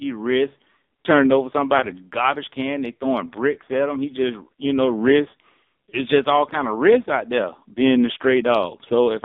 He risks turning over somebody's garbage can. They throwing bricks at him. He just, you know, risks. It's just all kind of risks out there being the stray dog. So if